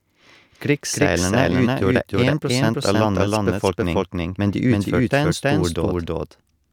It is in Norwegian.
Krigsseilerne utgjorde 1 % av landets befolkning, men de utførte en stordåd.